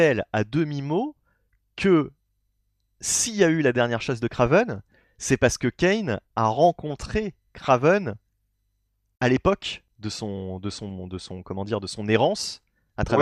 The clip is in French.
à demi-mot que s'il y a eu la dernière chasse de Craven, c'est parce que Kane a rencontré Craven à l'époque de son, de son, de son, comment dire, de son errance à travers.